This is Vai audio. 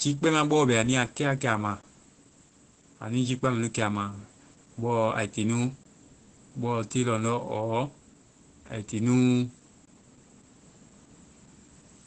kpɛma bɔ bɛ anu ya kɛ wa kɛ a ma. Anu jii kpɛma mɛ nu kɛ a ma. Bɔɔ ai ki nu bɔ te lɔŋdɔ ai ti nu